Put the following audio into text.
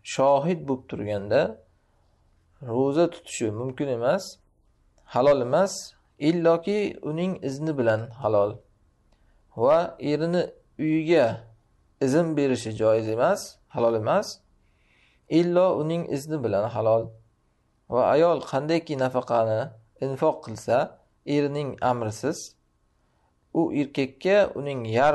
shohid bo'lib turganda ro'za tutishi mumkin emas halol emas illoki uning izni bilan halol va erini uyiga izn berishi joiz emas halol emas illo uning izni bilan halol va ayol qandayki nafaqani infoq qilsa erining amrisiz u erkakka uning yarmi